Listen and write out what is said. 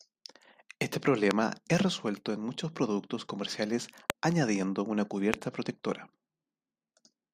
Este problema es resuelto en muchos productos comerciales añadiendo una cubierta protectora.